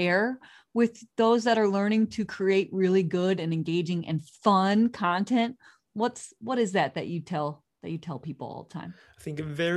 share with those that are learning to create really good and engaging and fun content? What's what is that that you tell that you tell people all the time? I think a very